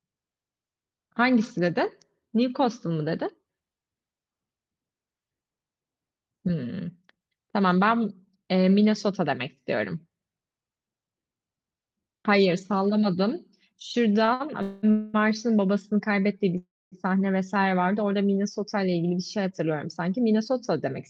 Hangisi dedin? Newcastle mı dedin? Hmm. Tamam ben e, Minnesota demek istiyorum. Hayır sallamadım. Şuradan Marsh'ın babasını kaybettiği bir sahne vesaire vardı. Orada Minnesota ile ilgili bir şey hatırlıyorum sanki. Minnesota demek